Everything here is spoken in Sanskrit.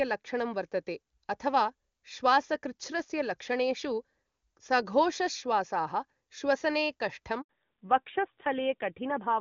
लक्षणं वर्तते, अथवा श्वासकृच्छ्रस्य लक्षणेषु सघोषश्वासाः, श्वसने कष्टं, वक्षःस्थले कठिनभावः